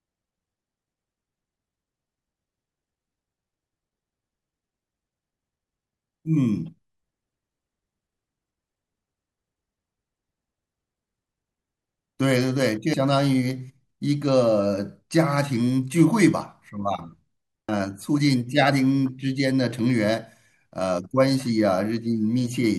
嗯，对对对，这相当于一个家庭聚会吧，是吧？嗯，促进家庭之间的成员呃关系啊日益密切一